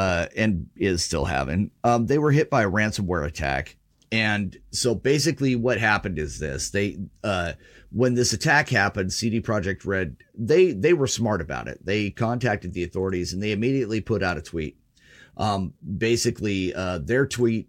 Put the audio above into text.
uh, and is still having. Um, they were hit by a ransomware attack, and so basically what happened is this: they uh, when this attack happened, CD Projekt Red they they were smart about it. They contacted the authorities and they immediately put out a tweet. Um, basically, uh, their tweet